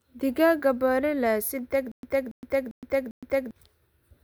Digaagga broiler si degdeg